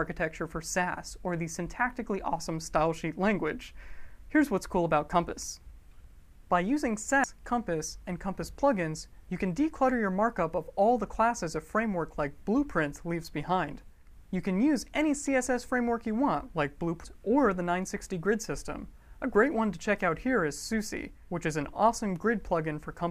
architecture for Sass, or the syntactically awesome stylesheet language. Here's what's cool about Compass. By using Sass, Compass, and Compass plugins, you can declutter your markup of all the classes a framework like Blueprint leaves behind. You can use any CSS framework you want, like Blueprint or the 960 grid system. A great one to check out here is Susy, which is an awesome grid plugin for